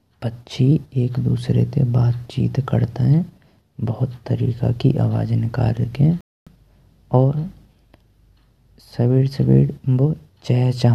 पाछी एक दूसरे ते बात चीत करितें बहुत तरीका की आवाज़ निका कईं और सवेर सवेर बू चेह